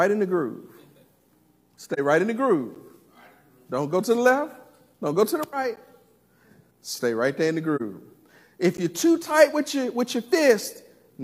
in the groove. Stay right in the groove. Don't go to the left. Don't go to the right. Stay right there in the groove. If you're too tight with your, with your fist,